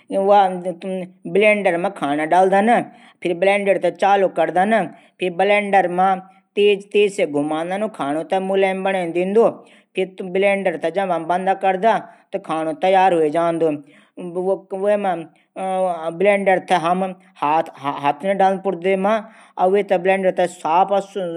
ब्लेनडर मा खाणू डलदन फिर ब्लेंडर थै चालू करदन फिर वैथे तेज घुमे की ऊ मुलैम बणै दींदू। फिर हम ब्लेन्डर थै बंद करदा त खाणू तैयार ह्वे जांदू